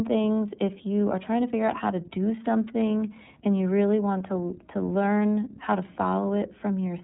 things, if you are trying to figure out how to do something and you really want to, to learn how to follow it from your